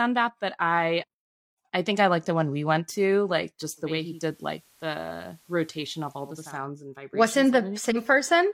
sound bath that I. I think I like the one we went to, like just the way he did like the rotation of all the sounds and vibrations. Wasn't the same person?